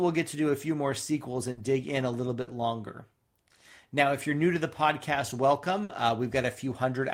we'll get to do a few more sequels and dig in a little bit longer. Now, if you're new to the podcast, welcome. Uh, we've got a few hundred